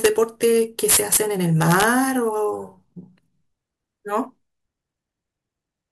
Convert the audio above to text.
deportes que se hacen en el mar o no?